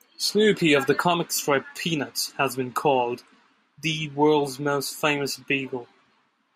Snoopy of the comic strip "Peanuts" has been called "the world's most famous beagle".